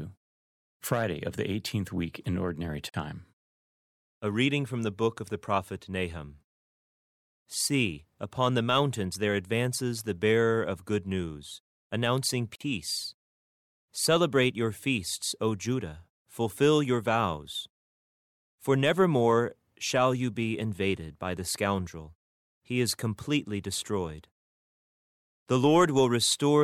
Friday of the 18th week in Ordinary Time. A reading from the book of the prophet Nahum. See, upon the mountains there advances the bearer of good news, announcing peace. Celebrate your feasts, O Judah, fulfill your vows. For nevermore shall you be invaded by the scoundrel, he is completely destroyed. The Lord will restore